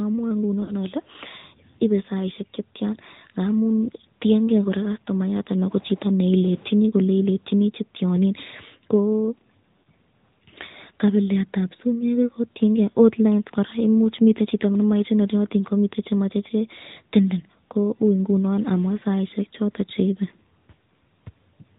komamwe ingunon ale ibe saisyek cheyyan ngamun tienge kastomayat anan ko chito neiletyolini kole iletyini che ttyonin .